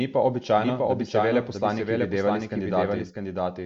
Ni pa običajno, da bi se veleposlaniki videvali s kandidati.